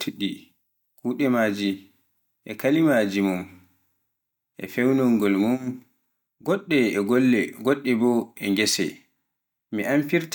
ceertuɗi, kuɗe maaji e kalaamaji mum en, e peewnugol mum en, ngoɗɗe e golle ngoɗɗe boo e nder ghess. mi amfirta